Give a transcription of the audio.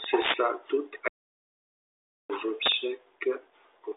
cessa toute des obsèques, en